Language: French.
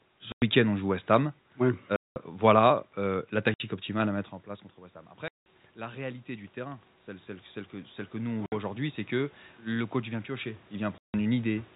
ce week-end on joue West Ham, euh, voilà euh, la tactique optimale à mettre en place contre West Ham. Après, la réalité du terrain, celle, que, nous on voit aujourd'hui, c'est que le coach vient piocher, il vient prendre une idée,